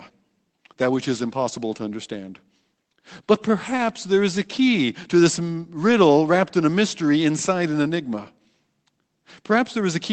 that which is impossible to understand. But perhaps there is a key to this riddle wrapped in a mystery inside an enigma. Perhaps there is a key,